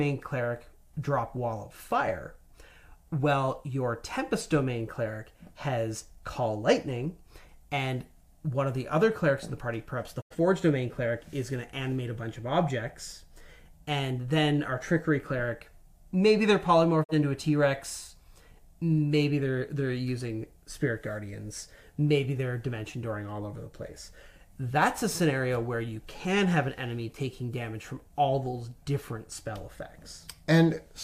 Cleric drop Wall of Fire, while your Tempest Domain Cleric has Call Lightning, and one of the other clerics of the party, perhaps the Forge Domain cleric, is going to animate a bunch of objects, and then our Trickery cleric, maybe they're polymorphed into a T Rex, maybe they're they're using Spirit Guardians, maybe they're dimension dooring all over the place that's a scenario where you can have an enemy taking damage from all those different spell effects. And